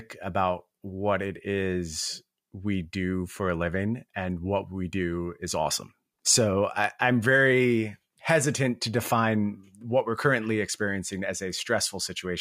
about what it is we do for a living and what we do is awesome. So I, I'm very hesitant to define what we're currently experiencing as a stressful situation